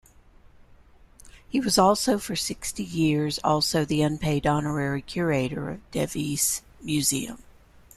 He was also for sixty years also the unpaid honorary curator of Devizes Museum.